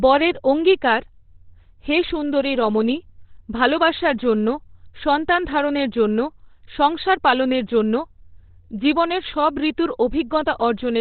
বরের অঙ্গীকারঃ হে সুন্দরী রমণী, ভালোবাসার জন্য, সন্তান ধারণের জন্য, সংসার পালনের জন্য, জীবনের সব ঋতুর অভিজ্ঞতা অর্জনের